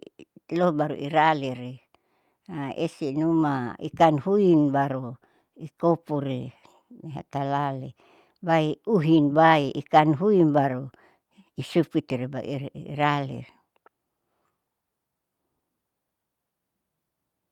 itilo baru iralain haesinuma ikan huin baru ikopuri ihatalali baeuhin bae ikan huin baru isupiti rebaeirali.